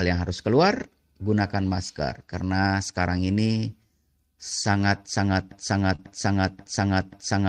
kalian harus keluar, gunakan masker karena sekarang ini sangat-sangat kami